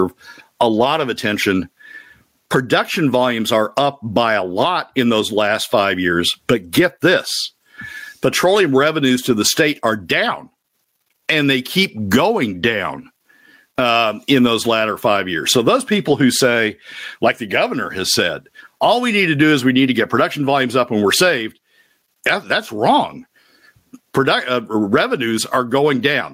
a lot of attention. Production volumes are up by a lot in those last five years, but get this petroleum revenues to the state are down and they keep going down um, in those latter five years. So, those people who say, like the governor has said, all we need to do is we need to get production volumes up and we're saved, that, that's wrong. Product, uh, revenues are going down.